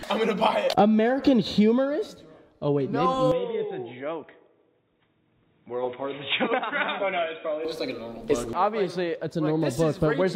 I'm gonna buy it. American humorist. Oh wait, no. maybe, maybe it's a joke we're all part of the joke. oh no, it's probably just like a normal book. It's obviously like, it's a like, normal book, but where's